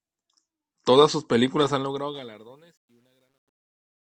Todas sus películas han logrado galardones y una gran aceptación de la